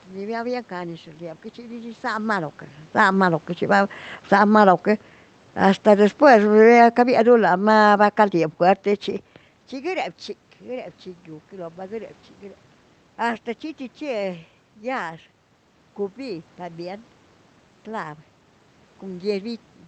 diibiabie ka nishidie kichididsam malokeꞌe, sam malokeꞌe shibao sam maꞌlaokeꞌe, ax̱taꞌ despuex biekabieꞌ lorammaꞌ ba kaldiꞌeb bkwetechi, chiguerewꞌchik chiguerewꞌ gueokeromaguerew chiguereꞌ ax̱t chichicheꞌe yaax kobi par bierng tlaꞌab kon guierbi